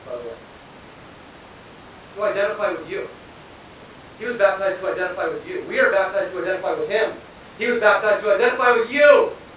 by the way? to identify with you. He was baptized to identify with you. We are baptized to identify with him. He was baptized to identify with you.